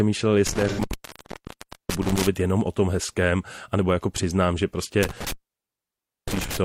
přemýšlel, jestli mluvit jenom o tom hezkém, anebo jako přiznám, že prostě tom,